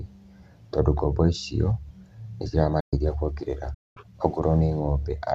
tondũ ngombo icio nĩciramateithia kwongerera ũkorwo ni ngombe